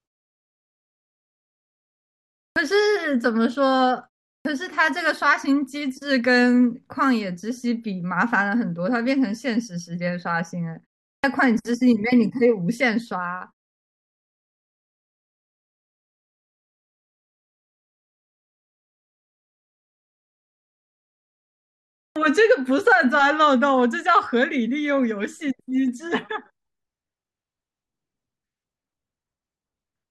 可是怎么说？可是它这个刷新机制跟旷野之息比麻烦了很多，它变成限时时间刷新了。在旷野之息里面，你可以无限刷。我这个不算钻漏洞，我这叫合理利用游戏机制。